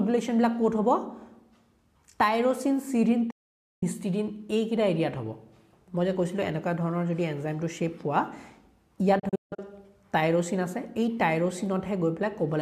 মডুলেশ্যনবিলাক ক'ত হ'ব টাইৰচিন চিৰিন হিষ্টিডিন এইকেইটা এৰিয়াত হ'ব মই যে কৈছিলোঁ এনেকুৱা ধৰণৰ যদি এনজাইমটো শ্বেপ পোৱা ইয়াত ধৰি লোৱা টাইৰচিন আছে এই টাইৰচিনতহে গৈ পেলাই কবলেন